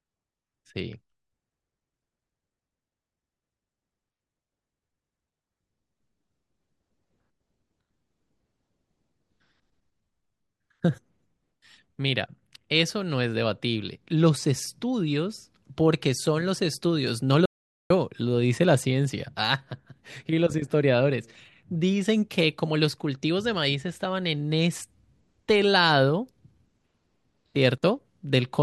sí. Mira, eso no es debatible. Los estudios, porque son los estudios, no lo yo, lo dice la ciencia, ah, y los historiadores, dicen que como los cultivos de maíz estaban en este lado, ¿cierto? Del